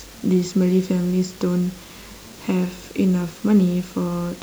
these malay families don't have enough money for